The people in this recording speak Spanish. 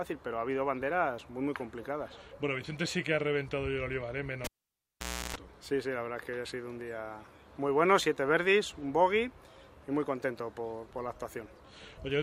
fácil, pero ha habido banderas muy, muy complicadas. Bueno, Vicente sí que ha reventado el olivar, ¿eh? menos Sí, sí, la verdad es que ha sido un día muy bueno, siete verdis, un bogey y muy contento por, la actuación. Oye, yo